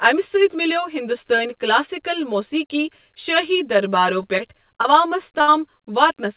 امہِ سۭتۍ مِلیو ہندوستٲنی کلاسیکل موسیٖقی شٲہی دربارو پٮ۪ٹھ عوامَس تام واتنَس